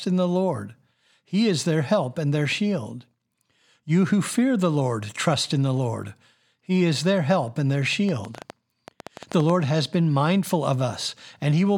in the Lord. He is their help and their shield. You who fear the Lord, trust in the Lord. He is their help and their shield. The Lord has been mindful of us, and he will